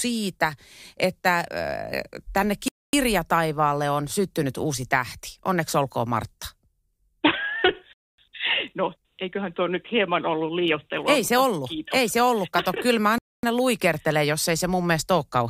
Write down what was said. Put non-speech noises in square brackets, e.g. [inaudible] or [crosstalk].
siitä, että äh, tänne kirjataivaalle on syttynyt uusi tähti. Onneksi olkoon Martta. [laughs] No eiköhän tuo nyt hieman ollut liioittelua. Ei se ollut. Kiitos. Ei se ollut. Kato, kyllä mä aina luikertelen, jos ei se mun mielestä ole kauhean